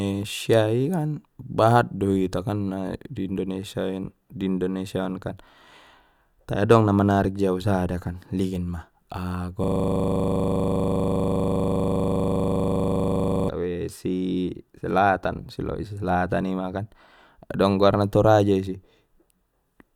indonesia i kan bahat do ita kan na di indonesia-di indonesia on kan tai adong na menarik jau sadakan ligin ma aha goarna sulawesi selatan sulawesi selatan ima kan adong goarna toraja i si